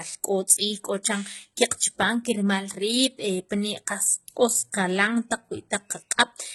k'o tz'iil k'o chan qeqchapan kirmal riib' pina' q'os k'alan taq wii' taq qaq'ab'